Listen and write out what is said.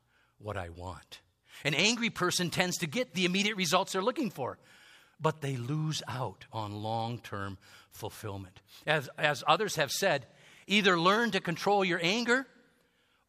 what I want. An angry person tends to get the immediate results they're looking for, but they lose out on long term fulfillment. As, as others have said, either learn to control your anger